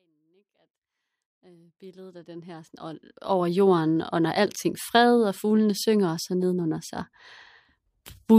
ikke? At øh, billedet af den her sådan, over jorden, og når alting fred, og fuglene synger, og så nedenunder sig